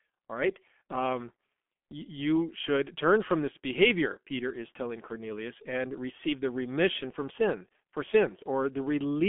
All right? Um, you should turn from this behavior, Peter is telling Cornelius, and receive the remission from sin for sins, or the